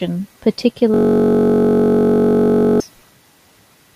particularly